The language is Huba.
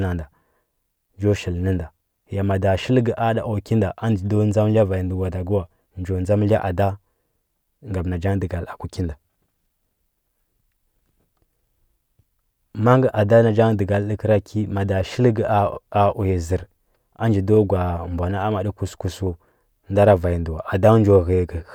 na ngha cho shili nə ngha ya mada shiləka ada kuki nda a ndə ndo dzam iya ada ngam na cha ngə dəgal ku ki nga ma ngə nda na cha ngə səgal təkəra ki mada shiləkə a uya zər a nji ndo gwa. a mbo na ama tə kush kush wa ndara vanya ndə ada ngə njoo